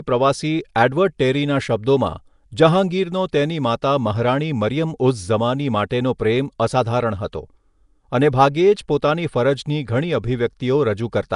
પ્રવાસી એડવર્ડ ટેરીના શબ્દોમાં, જહાંગીરનો તેની માતા મહારાણી મરિયમ ઉઝ ઝમાની માટેનો પ્રેમ અસાધારણ હતો, અને ભાગ્યે જ પોતાની ફરજની ઘણી અભિવ્યક્તિઓ રજૂ કરતા